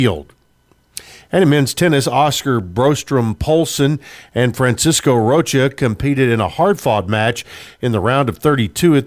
Field. And in men's tennis, Oscar Brostrom Poulsen and Francisco Rocha competed in a hard fought match in the round of 32